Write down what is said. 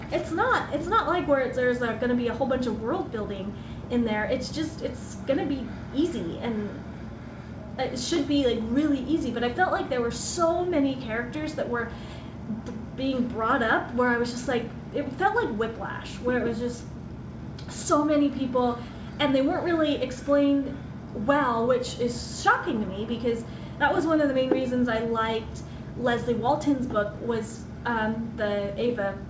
It's not it's not like where there's like uh, going to be a whole bunch of world building in there. It's just it's going to be easy and uh, it should be like really easy, but I felt like there were so many characters that were being brought up where I was just like it felt like whiplash where it was just so many people, and they weren't really explained well, which is shocking to me because that was one of the main reasons I liked Leslye Walton's book was um, the Ava.